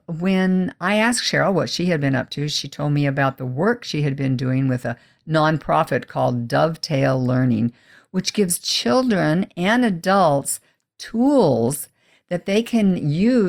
when I asked Cheryl what she had been up to. She told me about the work she had been doing with a nonprofit called Dovetail Learning, which gives children and adults tools that they can use